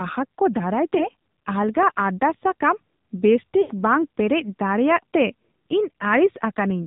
ᱜᱟᱦᱟᱠ ᱠᱚ ᱫᱟᱨᱟᱭ ᱛᱮ ᱟᱞᱜᱟ ᱟᱨᱫᱟᱥ ᱥᱟᱠᱟᱢ ᱵᱮᱥ ᱴᱷᱤᱠ ᱵᱟᱝ ᱯᱮᱨᱮᱡ ᱫᱟᱲᱮᱭᱟᱜ ᱛᱮ ᱤᱧ ᱟᱹᱲᱤᱥ ᱟᱠᱟᱱᱟᱹᱧ ᱾ (ᱜᱮᱥ ᱮᱡᱮᱱᱥᱤ ᱨᱟᱹᱥᱤᱭᱟᱹ)